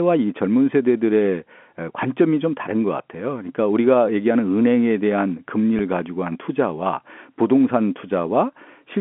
이 젊은 세대들의 관점이 좀 다른 것 같아요. 그러니까 우리가 얘기하는 은행에 대한 금리를 가지고 한 투자와 부동산 투자와